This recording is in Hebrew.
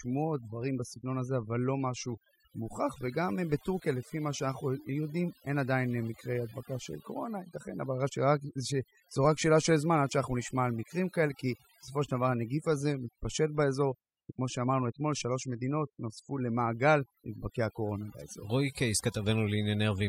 שמועות, דברים בסגנון הזה, אבל לא משהו מוכח, וגם אה, בטורקיה, לפי מה שאנחנו יודעים, אין עדיין אה, מקרי הדבקה של קורונה, ייתכן, אבל רק, ש... זו רק שאלה של זמן עד שאנחנו נשמע על מקרים כאלה, כי בסופו של דבר הנגיף הזה מתפשט באזור, וכמו שאמרנו אתמול, שלוש מדינות נוספו למעגל נדבקי הקורונה באזור. רועי קייס, כתבנו לענייני ערבים,